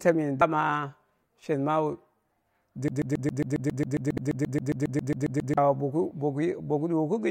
tamyen dama shen maawu ɗɨm boku boku boku ɗuwo ku gɨn